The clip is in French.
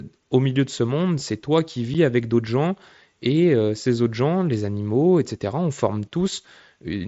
au milieu de ce monde, c'est toi qui vis avec d'autres gens et ces autres gens, les animaux, etc., on forme tous